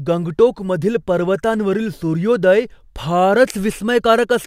गंगटोकमधील पर्वतांवरील सूर्योदय फारच विस्मयकारक